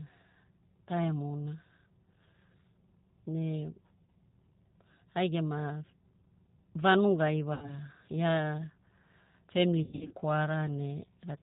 taimuna. Ne ai gema vanugai wa ia family ie kwara ne wa